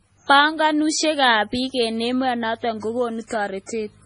Bokolushek ab bik eng emonotok kokeni toretet.